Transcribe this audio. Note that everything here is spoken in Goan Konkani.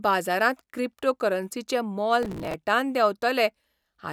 बाजारांत क्रिप्टोकरन्सीचें मोल नेटान देंवतलें